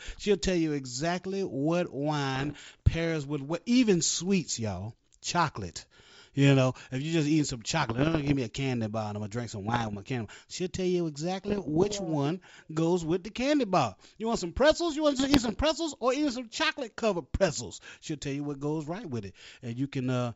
She'll tell you exactly what wine pairs with what even sweets, y'all. Chocolate you know, if you are just eating some chocolate, oh, give me a candy bar and I'm gonna drink some wine with my candy. Bar. She'll tell you exactly which yeah. one goes with the candy bar. You want some pretzels? You want to eat some pretzels or eat some chocolate covered pretzels? She'll tell you what goes right with it, and you can uh,